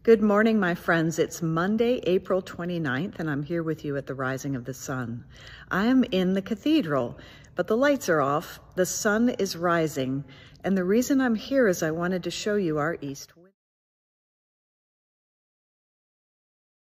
Good morning, my friends. It's Monday, April 29th, and I'm here with you at the rising of the sun. I am in the cathedral, but the lights are off, the sun is rising, and the reason I'm here is I wanted to show you our east window. As you can see, this is a depiction